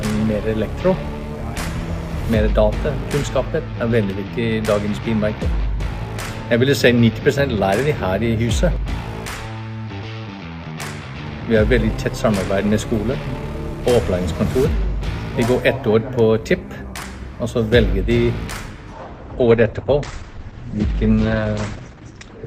mer elektro, mer data, kunnskaper, er veldig viktig i dagens bilmarked. Jeg ville si 90 lærer de her i huset. Vi har veldig tett samarbeid med skole og opplæringskontor. Vi går ett år på TIP, og så velger de året etterpå hvilken eh,